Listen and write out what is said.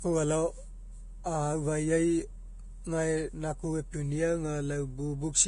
fou alao aufaiai gae naku epiunia aga lau pupu puksy